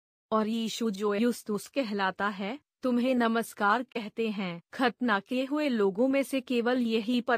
और यीशु जो यूस्तुस कहलाता है तुम्हें नमस्कार कहते हैं खतना किए हुए लोगों में से केवल यही